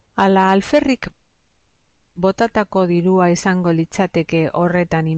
Ala alferrik botatako dirua izango litzateke horretan